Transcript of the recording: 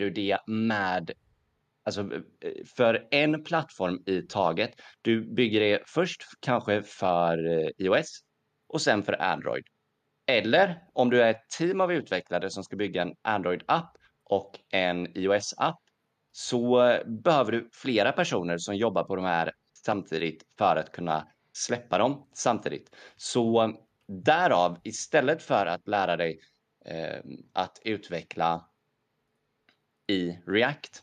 du det med Alltså eh, för en plattform i taget. Du bygger det först kanske för eh, iOS och sen för Android. Eller om du är ett team av utvecklare som ska bygga en Android-app och en iOS-app så behöver du flera personer som jobbar på de här samtidigt för att kunna släppa dem samtidigt. Så därav, istället för att lära dig eh, att utveckla i React